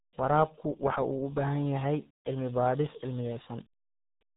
Waraabku waxa uu u baahan yahay cilmi-baadhis cilmiyaysan.